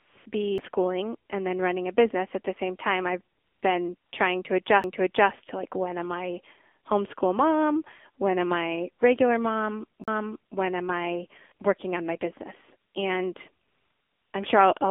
be homeschooling and then running a business at the same time, I've been trying to adjust to like, when am I homeschool mom? When am I regular mom? When am I working on my business? And I'm sure all, all